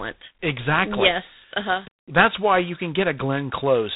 talent. Exactly. Yes. Uh-huh. That's why you can get a Glenn Close